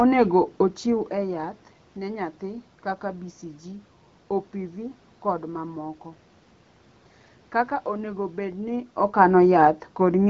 nego ochiw e yath ne nyathji kaka BCG,OPV kod mamoko. Kaka onego bed ni okano yath kod